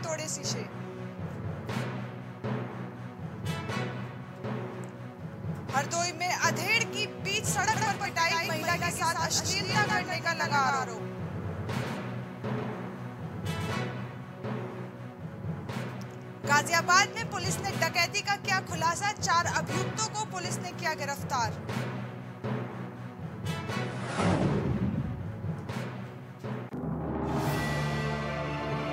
तोड़े शीशे हरदोई में अधेड़ की बीच सड़क पर पिटाई महिला के साथ अश्लीलता करने का लगा आरोप गाजियाबाद में पुलिस ने डकैती का किया खुलासा चार अभियुक्तों को पुलिस ने किया गिरफ्तार